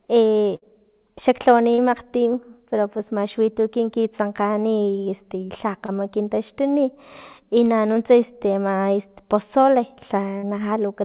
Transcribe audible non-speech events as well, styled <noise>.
<hesitation> xaklhawani makgtin pero pus max xwi tu xkitsankga i lha kgama kin taxtini i na nunts este ama este pozole lha na lha la